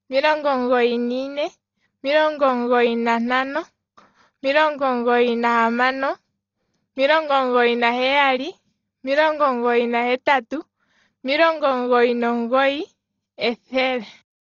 Omilongo omugoyi niine, omilongo omugoyi nantano, omilongo omugoyi nahamano, omilongo omugoyi naheyali, omilongo omugoyi nahetatu, omilongo omuguyi nomugoyi, ethele.